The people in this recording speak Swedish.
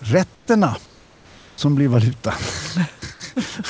som blir valutan.